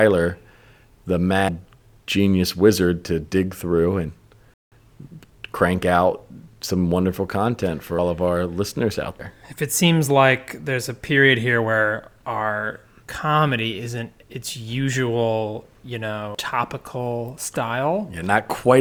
Tyler, the mad genius wizard, to dig through and crank out some wonderful content for all of our listeners out there. If it seems like there's a period here where our comedy isn't its usual, you know, topical style. You're not quite